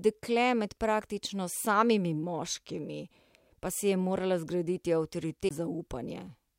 dekle med praktično samimi moškimi, pa si je morala zgraditi avtoriteto zaupanje.